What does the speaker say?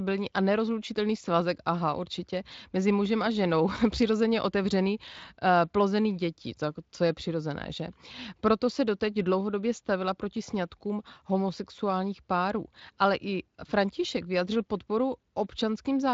stabilní a nerozlučitelný svazek, aha, určitě, mezi mužem a ženou, přirozeně otevřený, uh, plozený děti, jako, co je přirozené, že? Proto se doteď dlouhodobě stavila proti sňatkům homosexuálních párů, ale i František vyjadřil podporu občanským